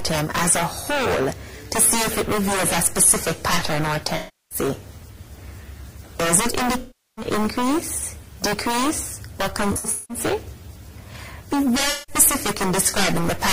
item as a whole to see if it reveals a specific pattern or tendency. Does it indicate increase, decrease, or consistency? Be very specific in describing the